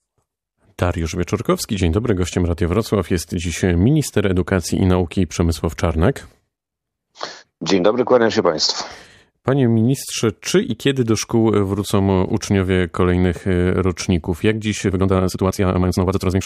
Dariusz Wieczorkowski, dzień dobry. Gościem Radia Wrocław jest dziś minister edukacji i nauki Przemysław Czarnek. Dzień dobry, kłaniam się Państwu. Panie ministrze, czy i kiedy do szkół wrócą uczniowie kolejnych e, roczników? Jak dziś wygląda sytuacja, mając na uwadze coraz większą